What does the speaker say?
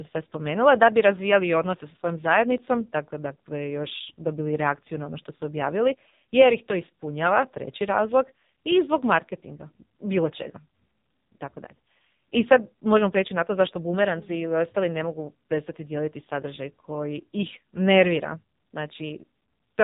si sad spomenula, da bi razvijali odnose sa svojom zajednicom, dakle, dakle još dobili reakciju na ono što su objavili, jer ih to ispunjava, treći razlog, i zbog marketinga, bilo čega, tako dalje. I sad možemo preći na to zašto bumeranci ili ostali ne mogu prestati dijeliti sadržaj koji ih nervira. Znači, to